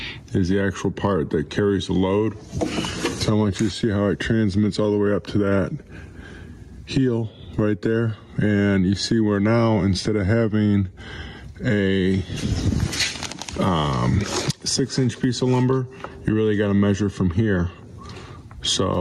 is the actual part that carries the load. So I want you to see how it transmits all the way up to that heel right there. And you see where now, instead of having a um, six inch piece of lumber, you really got to measure from here. So